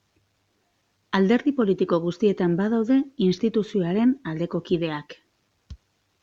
Alderdi politiko guztietan badaude instituzioaren aldeko kideak.